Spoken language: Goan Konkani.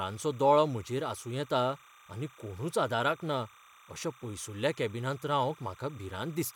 चोरांचो दोळो म्हजेर आसूं येता आनी कोणूच आदाराक ना अशा पयसुल्ल्या कॅबिनांत रावंक म्हाका भिरांत दिसताली.